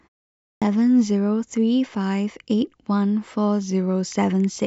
seven zero three five eight one four zero seven